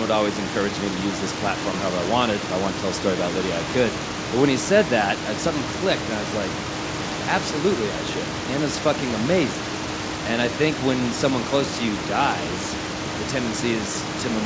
would always encourage me to use this platform however I wanted. If I wanted to tell a story about Lydia, I could. But when he said that, uh, something clicked, and I was like absolutely I should. Anna's fucking amazing. And I think when someone close to you dies, the tendency is to